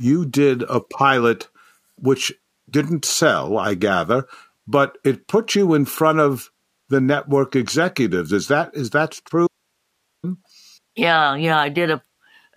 you did a pilot which didn't sell, I gather, but it put you in front of the network executives. Is that is that true? happened? Yeah, yeah. I did a,